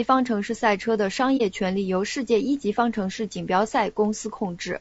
方程式赛车的商业权利由世界一级方程式锦标赛公司控制